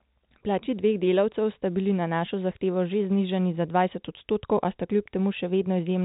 Plači dveh delavcev sta bili na našo zahtevo že znižani za dvajset odstotkov, a sta kljub temu še vedno izjemno